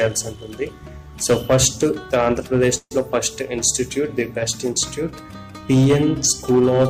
చేయాల్సి ఉంటుంది so first ఆంధ్రప్రదేశ్లో first institute the best institute PN school of